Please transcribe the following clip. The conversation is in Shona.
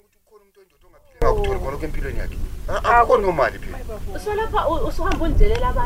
ukuthi kukhona umuntu oyindoda ongaphile oh. ngakutholi khona okho empilweni yakhe akho nomali phi usolapha usuhambe undlelela